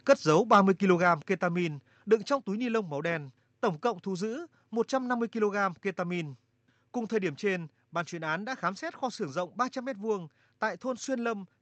cất giấu 30 kg ketamin đựng trong túi ni lông màu đen, tổng cộng thu giữ 150 kg ketamin. Cùng thời điểm trên, ban chuyên án đã khám xét kho xưởng rộng 300 m2 tại thôn Xuyên Lâm,